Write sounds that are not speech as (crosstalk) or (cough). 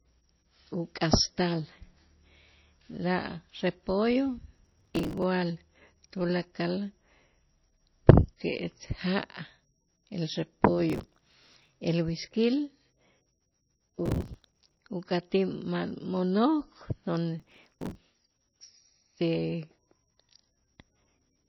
uk'astal, la repollo igual tulakal (noise) porque es ja' el repollo, el güísquil u- uk'atij ma- mo'nok non usi